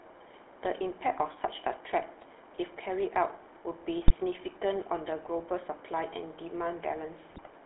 the impact of such a threat if carried out would be significant on the global supply and demand balance